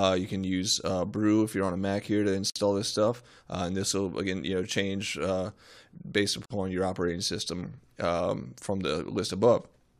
you can use uh, Brew if you're on a Mac here to install this stuff, uh, and this will again you know change uh, based upon your operating system um, from the list above.